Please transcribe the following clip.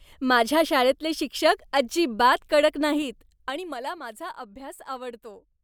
माझ्या शाळेतले शिक्षक अजिबात कडक नाहीत आणि मला माझा अभ्यास आवडतो.